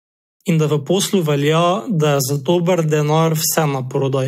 In da v poslu velja, da je za dober denar vse naprodaj.